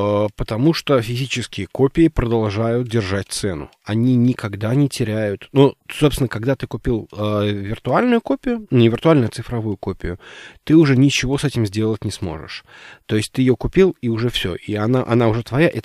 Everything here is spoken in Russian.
Э, потому что физические копии продолжают держать цену. Они никогда не теряют. Ну, собственно, когда ты купил э, виртуальную копию, не виртуальную, а цифровую копию, ты уже ничего с этим сделать не сможешь. То есть ты ее купил, и уже все. И она, она уже твоя, это